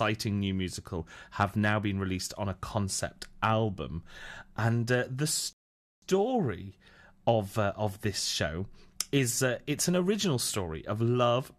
exciting new musical have now been released on a concept album, and uh, the story of uh, of this show is uh, it's an original story of love,